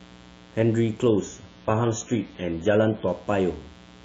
Hendry Close Pahang Street and Jalan Toa Payoh